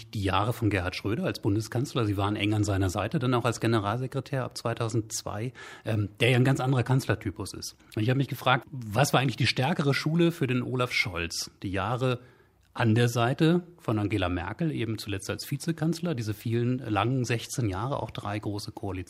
die Jahre von Gerhard Schröder als Bundeskanzler. Sie waren eng an seiner Seite, dann auch als Generalsekretär ab 2002, ähm, der ja ein ganz anderer Kanzlertypus ist. Und ich habe mich gefragt, was war eigentlich die stärkere Schule für den Olaf Scholz? Die Jahre an der Seite von Angela Merkel, eben zuletzt als Vizekanzler, diese vielen langen 16 Jahre, auch drei große Koalitionen.